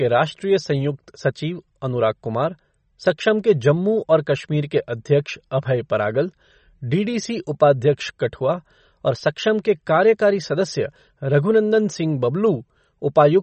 के राष्ट्रीय संयुक्त सचिव अनुराग कुमार, सक्षम के जम्मू और कश्मीर के अध्यक्ष अभय परागल, डीडीसी उपाध्यक्ष कठुआ और सक्षम के कार्यकारी सदस्य रघुनंदन सिंह बबलू, उपायुक्त,